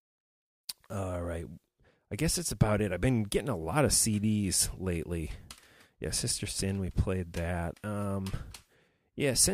All right. I guess that's about it. I've been getting a lot of CDs lately yeah, Sister Sin, we played that. Um, yeah,